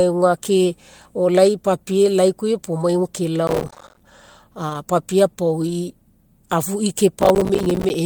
ke or lai papie lai koa iopomai aga kelao papie apaoi afuii kepagome gae me'egai